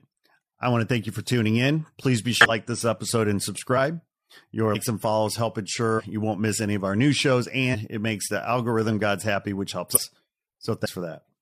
I want to thank you for tuning in. Please be sure like this episode and subscribe. Your likes and follows help ensure you won't miss any of our new shows, and it makes the algorithm gods happy, which helps us. So thanks for that.